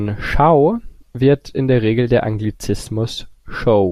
Modenschau wird in der Regel der Anglizismus „Show“